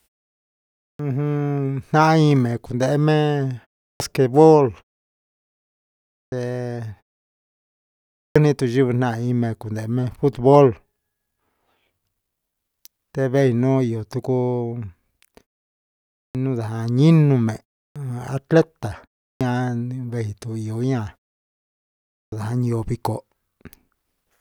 Tai mei ndehe mei basquetbol nde ti yuu futbol te vei nuun yu yucu cuu un yaha ja ninu mee atleta ña yoo vico